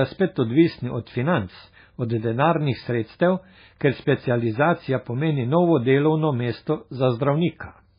spet odvisni od financ, od denarnih sredstev, ker specializacija pomeni novo delovno mesto za zdravnika.